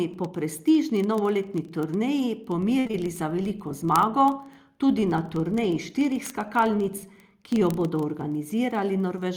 po prestižni novoletni turneji pomerili za veliko zmago tudi na turneji štirih skakalnic, ki jo bodo organizirali Norvežani.